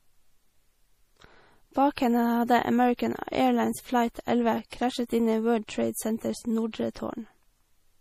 Bak henne hadde American Airlines Flight 11 krasjet inn i World Trade Centers nordre tårn.